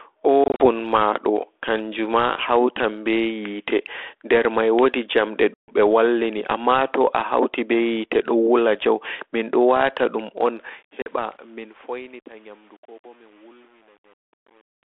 Oven maado kajuma ahautan ɓe yiite nder may wodi jamde ɓe wallini amma toa ahuti ɓe yiite dowula jau mindo watadum on heɓa min foinita nyamdu komo min wulmina nyamdu koɓo diyam.